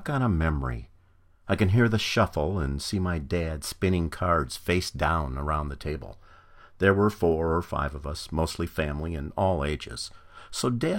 on a memory. I can hear the shuffle and see my dad spinning cards face down around the table. There were four or five of us, mostly family and all ages, so dad